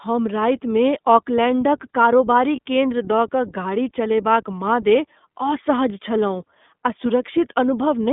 हम रातिमे ओकलैण्डक कारोबारी केन्द्र दऽ कऽ गाड़ी चलएबाक मादे असहज छलहुँ आ सुरक्षित अनुभव